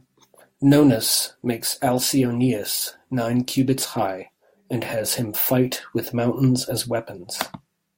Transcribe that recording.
Nonnus makes Alcyoneus nine cubits high, and has him fight with mountains as weapons.